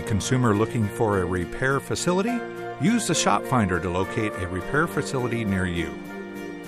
consumer looking for a repair facility? Use the Shop Finder to locate a repair facility near you.